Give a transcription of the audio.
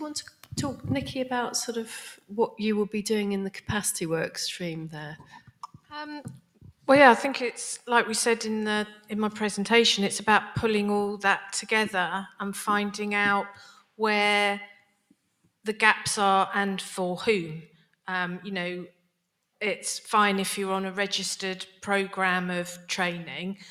want to talk, Nikki, about sort of what you will be doing in the capacity work stream there? Um, well, yeah, I think it's like we said in the in my presentation. It's about pulling all that together and finding out where the gaps are and for whom. Um, you know, it's fine if you're on a registered program of training,